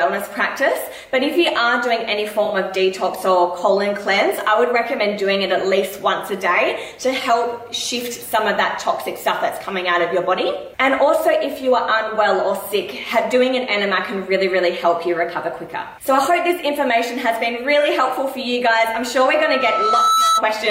wellness practice, but if you are doing any form of detox or colon cleanse, I would recommend doing it at least once a day to help shift some of that toxic stuff that's coming out of your body. And also, if you are unwell or sick, doing an enema can really, really help you recover quicker. So I hope this information has been really helpful for you guys. I'm sure we're going to get lots more questions